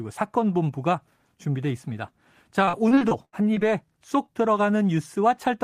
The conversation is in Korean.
사건 본부가 준비돼 있습니다. 자 오늘도 한 입에 쏙 들어가는 뉴스와